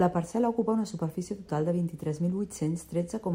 La parcel·la ocupa una superfície total de vint-i-tres mil huit-cents tretze coma